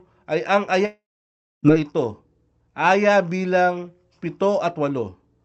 ay ang ayat na ito, aya bilang pito at walo.